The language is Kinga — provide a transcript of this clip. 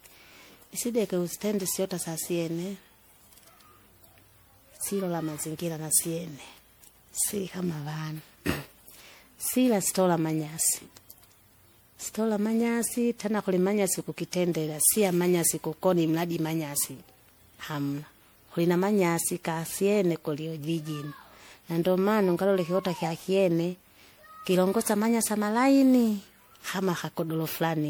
isideke usitende syota sasyene, silola amazingira nasyene, sikama avanu, siva sitora amanyasi, sitora amanyasi tena kulimanyasi ukukitendela sia amanyasi kukoni mradi imanyasi, hamna kulinamanyasi kasyene kulyujuijima. Na ndomaana ungalole ikiota kyakyene, kilongosa amanyasi amalaini kama kakodolo furani